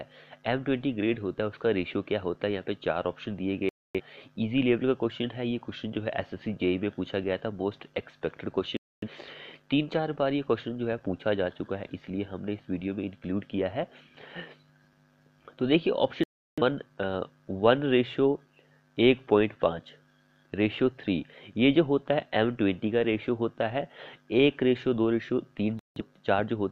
है F twenty grade होता है उसका रेशियो क्या होता है यहाँ पे चार ऑप्शन दिए गए इजी लेवल का क्वेश्चन है ये क्वेश्चन जो है एसएससी जेई e में पूछा गया था मोस्ट एक्सपेक्टेड क्वेश्चन तीन चार बार ये क्वेश्चन जो है पूछा जा चुका है इसलिए हमने इस वीडियो में इंक्लूड किया है तो देखिए ऑप्शन वन वन रेशो एक पॉइंट पाँच रेशियो थ्री ये जो होता है एम ट्वेंटी का रेशियो होता है एक रेशियो दो रेशियो तीन चार जो होता